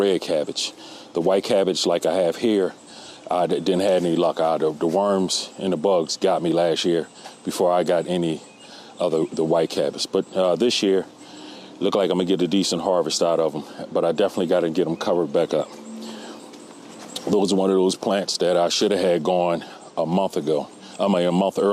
red cabbage the white cabbage like I have here, I didn't have any luck. out of the, worms and the bugs got me last year before I got any of the, the white cabbage. But uh, this year, look like I'm gonna get a decent harvest out of them, but I definitely gotta get them covered back up. Those are one of those plants that I should have had gone a month ago. I mean, a month